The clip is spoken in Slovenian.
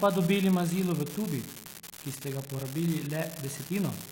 pa dobili mazilo v tubi, ki ste ga porabili le desetino?